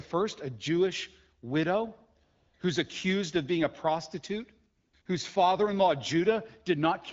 first, a Jewish widow who's accused of being a prostitute, whose father in law, Judah, did not